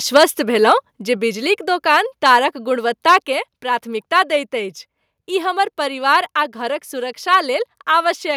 आश्वस्त भेलहुँ जे बिजलीक दोकान तारक गुणवत्ताकेँ प्राथमिकता दैत अछि। ई हमर परिवार आ घरक सुरक्षाक लेल आवश्यक